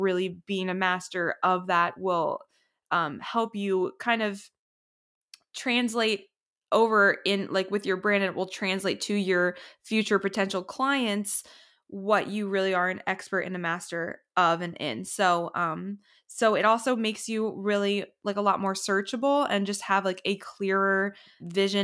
really being a master of that will um, help you kind of translate over in like with your brand and it will translate to your future potential clients what you really are an expert and a master of and in. So um so it also makes you really like a lot more searchable and just have like a clearer vision